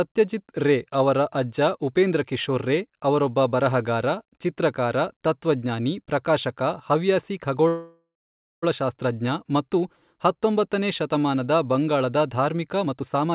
ಸತ್ಯಜಿತ್ ರೇ ಅವರ ಅಜ್ಜ ಉಪೇಂದ್ರಕಿಶೋರ್ ರೇ ಅವರೊಬ್ಬ ಬರಹಗಾರ, ಚಿತ್ರಕಾರ, ತತ್ವಜ್ಞಾನಿ, ಪ್ರಕಾಶಕ, ಹವ್ಯಾಸಿ ಖಗೋಳಶಾಸ್ತ್ರಜ್ಞ ಮತ್ತು ಹತ್ತೊಂಬತ್ತನೇ ಶತಮಾನದ ಬಂಗಾಳದ ಧಾರ್ಮಿಕ ಮತ್ತು ಸಾಮಾಜಿಕ